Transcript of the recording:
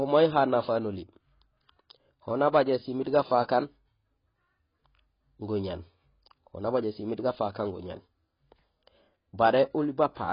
may ho anafaan oli, ho nabajé simiit gafaak aan guñéén; ho nabajé simiit gafaak aan guñéén. Baré oli bapalay